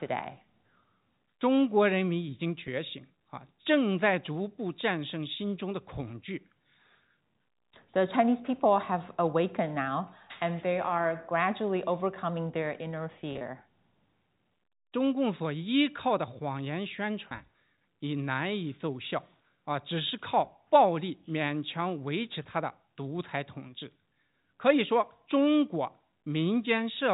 today. 中国人民已经觉醒啊，正在逐步战胜心中的恐惧。The Chinese people have awakened now, and they are gradually overcoming their inner fear. 中共所依靠的谎言宣传已难以奏效，啊，只是靠暴力勉强维持他的独裁统治。可以说，中国民间社